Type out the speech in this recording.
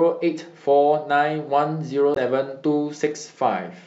eight four nine one Zero seven two six five